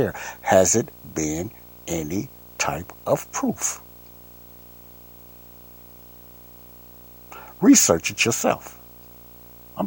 Has it been any type of proof? Research it yourself. I'm